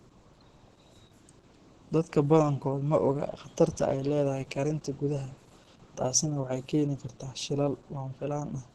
Dadka badankood ma oga khatarta ay leedahay karinta gudaha taasina waxay keeni kartaa shilal lama filaan ah